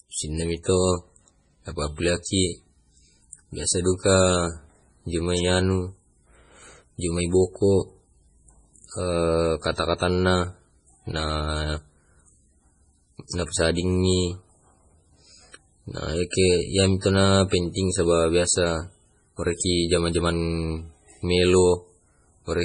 Sennai mito apapuleiki biasa duka jumai anu jumai boko, eh kata katanna na pusadding i na eke yamtu na penting biasa puraki jaman jaman melo